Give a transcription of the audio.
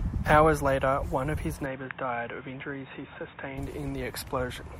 Hours later one of his neighbours died of injuries he sustained in the explosion.